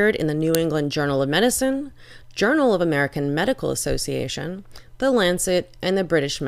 in the New England Journal of Medicine, Journal of American Medical Association, The Lancet, and the British